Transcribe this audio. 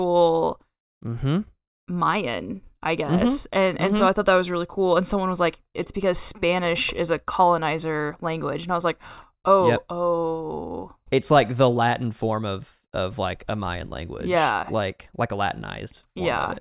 actual mm-hmm. Mayan, I mm-hmm. guess. Mm-hmm. And and mm-hmm. so I thought that was really cool. And someone was like, "It's because Spanish is a colonizer language," and I was like, "Oh, yep. oh." It's like the Latin form of of like a Mayan language. Yeah, like like a Latinized. yeah,